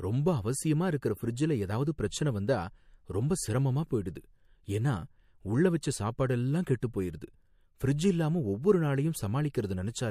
ரொம்ப அவசியமா இருக்கற ஃபிரிட்ஜ்ல எதாவது பிரச்சன வந்தா ரொம்ப சிரமமா போயிடுது, ஏன்னா உள்ள வச்ச சாப்பாடெல்லாம் கேட்டுபோயிருது, ஃபிரிட்ஜ் இல்லாம ஒவ்வொரு நாளையும் சமாளிக்கறத நெனைச்சாலே